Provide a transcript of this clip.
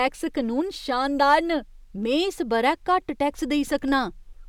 Tax कनून शानदार न ! में इस ब'रै घट्ट टैक्स देई सकनां!